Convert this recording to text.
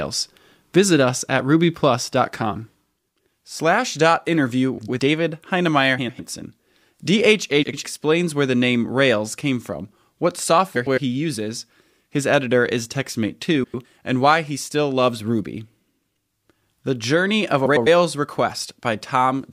Rails. Visit us at RubyPlus.com. Slashdot interview with David Heinemeier Hansson. DHH explains where the name Rails came from, what software he uses, his editor is TextMate 2, and why he still loves Ruby. The Journey of a Rails Request by Tom